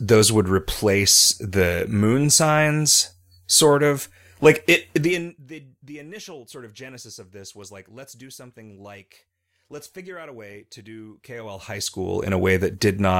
those would replace the moon signs sort of like it the the the initial sort of genesis of this was like let's do something like let's figure out a way to do KOL high school in a way that did